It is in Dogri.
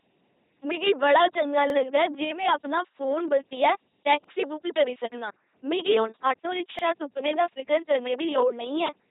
मिगी बड़ा चंगा लगदा ऐ जे में अपना फोन बरतियै टैक्सी बुक करी सकनां। मिगी हून आटो रिक्शा तुप्पने दा फिकर करने दी लोड़ नेईं ऐ।